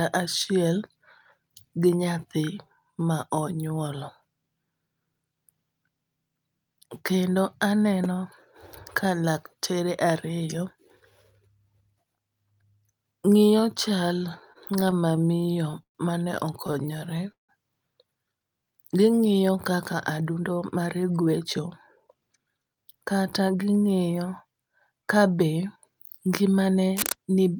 achiel gi nyathi ma onyuolo. Kendo aneno ka laktere ariyo ng'iyo chal ng'ama miyo mane okonyore. Ging'iyo kaka adundo mare gwecho. Kata ging'iyo kabe ngima ne